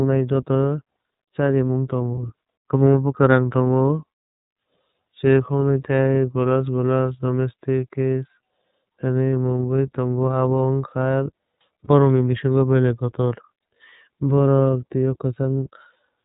phunuknai joto charimung tongo. Borokni kubun bwkarang tongo. Chirikhokrok khe Gallus gallus domesticus hwnwi mungwi tongo abo wngkha borok ni bisingo kotor. Bohrok thwi kwchang